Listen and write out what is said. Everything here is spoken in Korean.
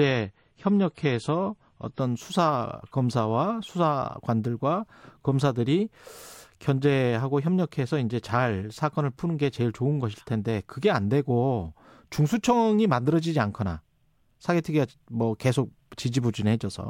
협력해서 어떤 수사 검사와 수사관들과 검사들이 견제하고 협력해서 이제 잘 사건을 푸는 게 제일 좋은 것일 텐데 그게 안 되고 중수청이 만들어지지 않거나 사개특위가 뭐 계속 지지부진해져서